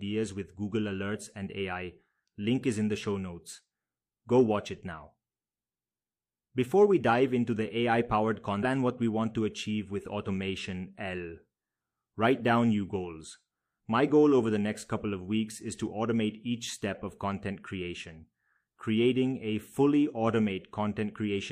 ideas with Google Alerts and AI? Link is in the show notes. Go watch it now. Before we dive into the AI powered content plan what we want to achieve with automation L. Write down your goals. My goal over the next couple of weeks is to automate each step of content creation, creating a fully automate content creation